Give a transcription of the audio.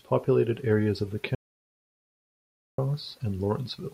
populated areas of the county, Norcross and Lawrenceville.